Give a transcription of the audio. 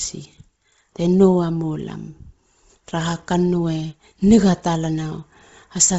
lasi te nou wamulam tra kannou e niga talana.